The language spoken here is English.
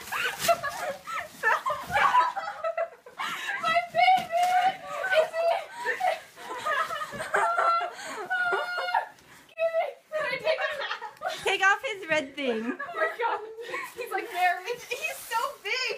Take off his red thing. Oh my god. He's like there. he's so big.